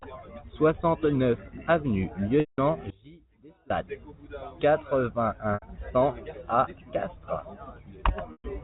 soixante-neuf avenue Lieutenant J Desplats, quatre-vingt-un, cent à Castres